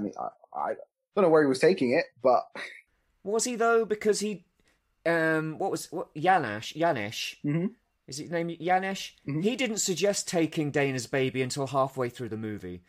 mean, I, I don't know where he was taking it, but was he though? Because he, um, what was what Yanash? Yanish. Mm-hmm. Is his name Yanish? Mm-hmm. He didn't suggest taking Dana's baby until halfway through the movie.